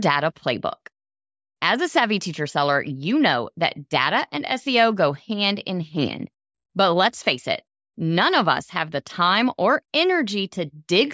data playbook. As a savvy teacher seller, you know that data and SEO go hand in hand. But let's face it, none of us have the time or energy to dig